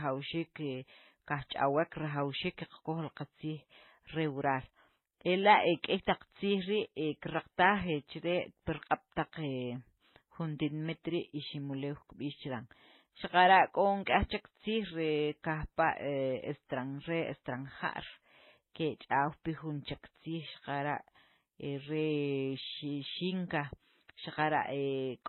rajawxxiik ke qajch'awek, rajawxiik qakoj li qatziij re wural, ela' k'ey taq tziij rii' he keraqtaj he chire', pi riq'ab' taq he jun tinimet rii' Iximuleew kib'ix chiran, xaqara' k'o nik'aj chek tziij re kajpa' he estra' re estra'njar kech'aw pi jun chek tziij, xaqara' he re xinka xaqara' he